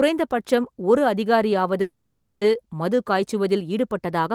குறைந்த பட்சம் ஒரு அதிகாரியாவது மது காய்ச்சுவதில் ஈடுபட்டதாக